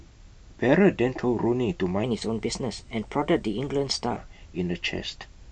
Barrett then told Rooney to mind his own business and prodded the England star in the chest